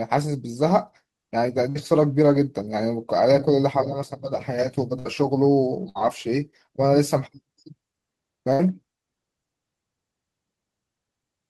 حاسس بالزهق يعني ده دي خساره كبيره جدا يعني الاقي كل اللي حواليا مثلا بدا حياته وبدا شغله وما اعرفش ايه وانا لسه مح- فاهم